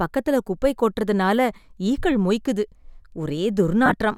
பக்கத்துல குப்பை கொட்டுறதுனால ஈக்கள் மொய்க்குது, ஒரே துர்நாற்றம்.